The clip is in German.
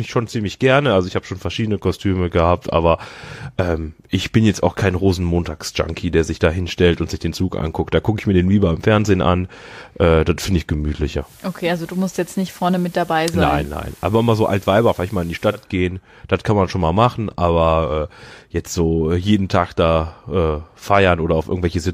mich schon ziemlich gerne. Also ich habe schon verschiedene Kostüme gehabt, aber ähm, ich bin jetzt auch kein Rosenmontags-Junkie, der sich da hinstellt und sich den Zug anguckt. Da gucke ich mir den lieber im Fernsehen an. Äh, das finde ich gemütlicher. Okay, also du musst jetzt nicht vorne mit dabei sein. Nein, nein. Aber mal so Altweiber, vielleicht mal in die Stadt gehen. Das kann man schon mal machen, aber äh, jetzt so jeden Tag da äh, feiern oder auf irgendwelche